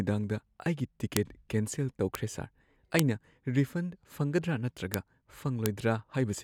ꯅꯨꯡꯃꯤꯗꯥꯡꯗ ꯑꯩꯒꯤ ticket cancel ꯇꯧꯈ꯭ꯔꯦ sir. ꯑꯩꯅ ꯔꯤꯐꯟꯗ ꯐꯪꯒꯗ꯭ꯔꯥ ꯅꯠꯇ꯭ꯔꯒ ꯐꯪꯂꯣꯏꯗ꯭ꯔꯥꯥ ꯍꯥꯏꯕꯁꯤꯗ